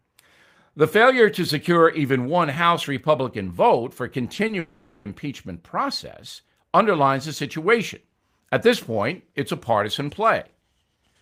The failure to secure even one House Republican vote for continuing impeachment process underlines the situation. At this point, it's a partisan play.